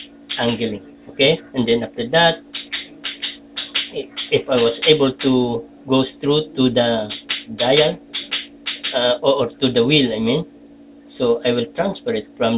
angling okay and then after that if I was able to go through to the dial uh, or, or to the wheel I mean so I will transfer it from